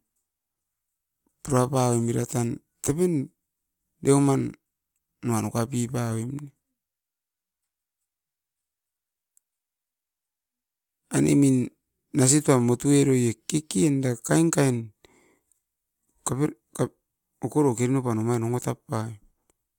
pura paoim eram deu manuan uka pipavoim aine min nasitoan moto eroie kekenen kainkain okoro keri nua pan ongo tap punoim